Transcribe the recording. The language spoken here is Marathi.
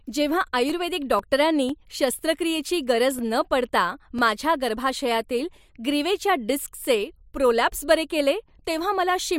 जेव्हा आयुर्वेदिक डॉक्टरांनी शस्त्रक्रियेची गरज न पडता माझ्या गर्भाशयातील ग्रीवेच्या डिस्कचे प्रोलॅप्स बरे केले तेव्हा मला